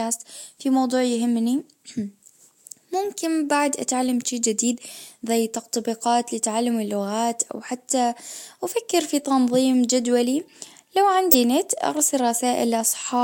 في موضوع يهمني ممكن بعد اتعلم شيء جديد زي تطبيقات لتعلم اللغات وحتى افكر في تنظيم جدولي لو عندي نت ارسل رسائل لاصحابي